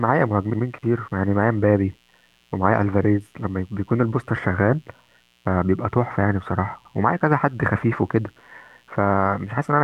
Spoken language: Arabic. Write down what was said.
معايا مهاجمين كتير يعني معايا مبابي ومعايا الفاريز لما بيكون البوستر شغال آه، بيبقى تحفه يعني بصراحه ومعايا كذا حد خفيف وكده فمش حاسس ان انا